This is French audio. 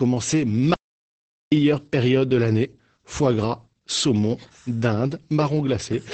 commencer ma meilleure période de l'année. Foie gras, saumon, dinde, marron glacé,